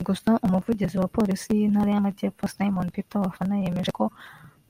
Gusa umuvugizi wa Polisi y’Intara y’Amajyepfo Simon Peter Wafana yemejeko